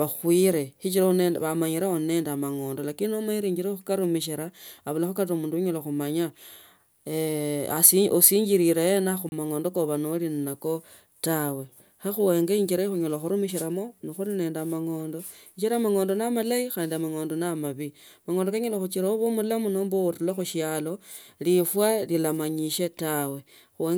bakhuire sichila bamenya pili nende amang’ondo lakini nomanyile khukhanumishila abulaka womundu anyala khumanya asinjirire ena khumang’ondo koli nako tawe. Kho khuenge injira yonyala khurumishilamo ne khulinende amang’ondo sichila amang’ondo ne amalayi khandi amang’ondo ne amabii amang’ondo kanyala khukila ubieno nomba uruhe khushialo lifwa lilamanyisie tawe khuenge